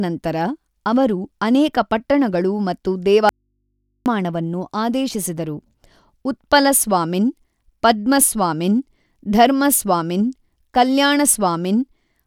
ನಂತರ, ಅವರು ಅನೇಕ ಪಟ್ಟಣಗಳು ಮತ್ತು ದೇವಾಲಯಗಳ ನಿರ್ಮಾಣವನ್ನು ಆದೇಶಿಸಿದರು - ಉತ್ಪಲಸ್ವಾಮಿನ್, ಪದ್ಮಸ್ವಾಮಿನ್, ಧರ್ಮಸ್ವಾಮಿನ್, ಕಲ್ಯಾಣಸ್ವಾಮಿನ್,